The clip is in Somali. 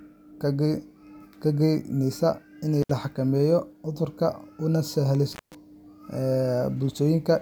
ka geysaneysa in la xakameeyo cudurka una sahlaysa bulshooyinka